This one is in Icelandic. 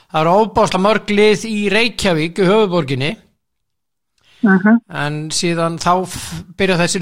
þar ábásla mörglið í Reykjavík, höfuborginni -huh. en síðan þá byrja þessi